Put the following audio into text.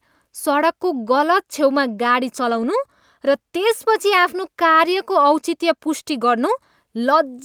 सडकको गलत छेउमा गाडी चलाउनु र त्यसपछि आफ्नो कार्यको औचित्य पुष्टि गर्नु